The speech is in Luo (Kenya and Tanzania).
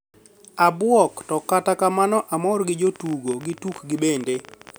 "Abuok to kata kamano amor gi jotugo gi tukgi bende.